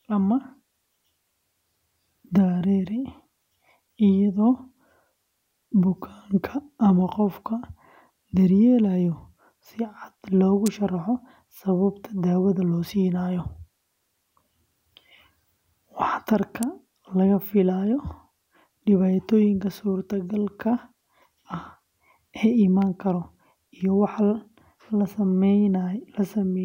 ama dareere – iyadoo bukaanka ama qofka daryeelaayo si cad loogu sharxo sababta daawada loo siinayo, waxtarka laga filayo, dhibaatooyinka suuragalka ah.